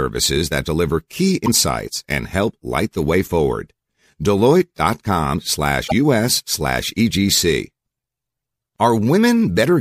services that deliver key insights and help light the way forward. Deloitte.com slash US slash EGC. Are women better